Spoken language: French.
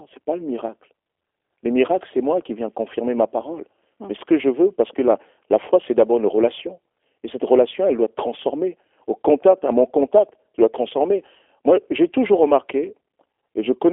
c'est pas le miracle. Les miracles, c'est moi qui viens confirmer ma parole. Hmm. Mais ce que je veux, parce que la, foi, c'est d'abord une relation. Et cette relation, elle doit transformer. Au contact, à mon contact, tu dois transformer. Moi, j'ai toujours remarqué, et je connais